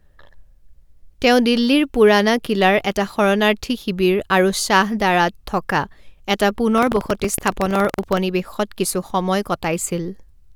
তেওঁ দিল্লীৰ পুৰাণা কিলাৰ এটা শৰণাৰ্থী শিবিৰ আৰু শ্বাহদাৰাত থকা এটা পুনৰ বসতি স্থাপনৰ উপনিৱেশত কিছু সময় কটাইছিল।